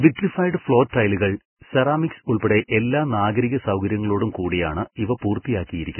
Vitrified floor ടൈലുകൾ, ceramics ഉൾപ്പെടെ എല്ലാ നാഗരിക സൗകര്യങ്ങളോടും കൂടിയാണ് ഇവ പൂർത്തിയാക്കിയിരിക്കുന്നത്.